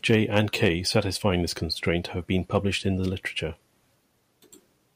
j and k satisfying this constraint have been published in the literature.